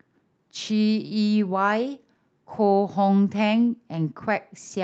Chai Yee Wei Koh Hong Teng and Kwek